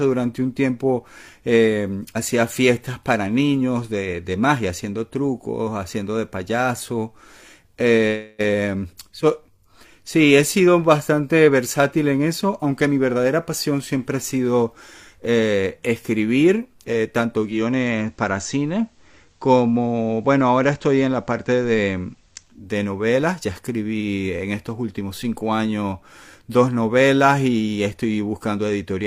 durante un tiempo eh, hacía fiestas para niños de, de magia, haciendo trucos, haciendo de payaso. Eh, eh, so- Sí, he sido bastante versátil en eso, aunque mi verdadera pasión siempre ha sido eh, escribir, eh, tanto guiones para cine, como, bueno, ahora estoy en la parte de, de novelas, ya escribí en estos últimos cinco años dos novelas y estoy buscando editorial,